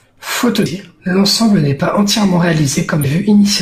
Faute financiers l'ensemble n'est pas entièrement réalisé comme prévu initialement.